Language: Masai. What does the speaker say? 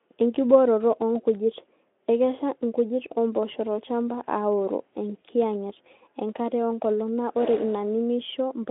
enkibooroto oonkujit: ekesha inkujit ompoosho tolchamba aaorro enkiyang'et, enkare wenkolong naa ore ina nimisho